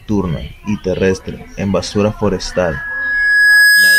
nocturna y terrestre, en basura forestal,